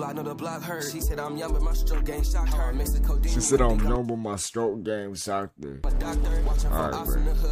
block, no the block hurt. She said I'm young, but my stroke game shocked her. Mexico She said I'm young, but my stroke game shocked her. My doctor watching for right, ops in the hood